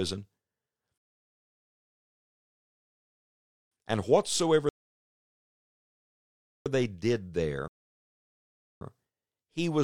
prison, and whatsoever they did there, he was